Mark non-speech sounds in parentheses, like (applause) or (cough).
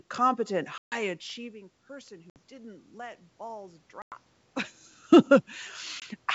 competent, high achieving person who didn't let balls drop. (laughs) How